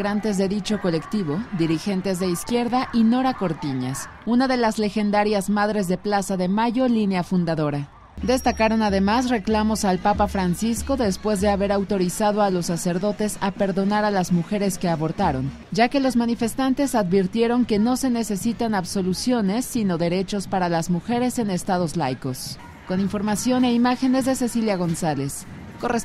integrantes de dicho colectivo, dirigentes de izquierda y Nora Cortiñas, una de las legendarias madres de Plaza de Mayo, línea fundadora. Destacaron además reclamos al Papa Francisco después de haber autorizado a los sacerdotes a perdonar a las mujeres que abortaron, ya que los manifestantes advirtieron que no se necesitan absoluciones, sino derechos para las mujeres en estados laicos. Con información e imágenes de Cecilia González,